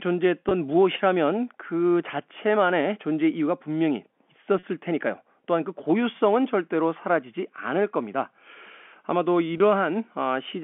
존재했던 무엇이라면 그 자체만의 존재 이유가 분명히 있었을 테니까요. 또한 그 고유성은 절대로 사라지지 않을 겁니다. 아마도 이러한 아,